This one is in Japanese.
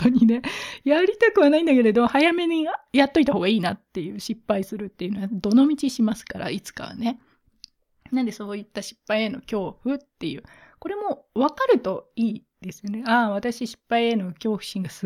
当にね。やりたくはないんだけれど、早めにやっといた方がいいなっていう失敗するっていうのは、どのみちしますから、いつかはね。なんでそういった失敗への恐怖っていうこれも分かるといいですよね。ああ、私失敗への恐怖心がす